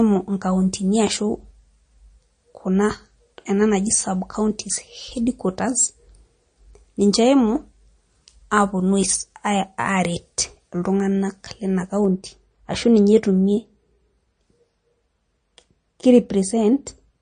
nkauntini ashu Kuna ena naji subcountys head quarters ninche. Eimu aaret iltunganak leina kaunti ashu ninye etumie .ki represent